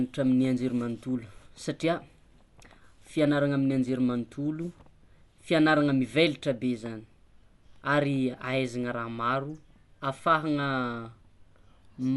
miagnatra amin'ny anjery manontolo satria fiagnarana amin'ny anjery manontolo fianarana mivelatra be zany ary ahaizana raha maro ary ahafahana